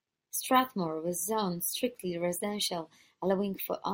Strathmore was zoned strictly residential, allowing for only